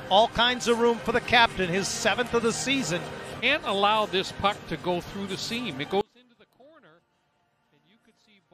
all kinds of room for the captain, his seventh of the season. Can't allow this puck to go through the seam. It goes